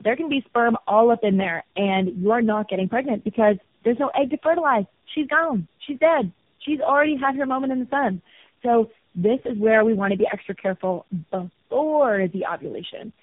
There can be sperm all up in there, and you're not getting pregnant because there's no egg to fertilize. She's gone, she's dead. She's already had her moment in the sun. So, this is where we want to be extra careful before the ovulation.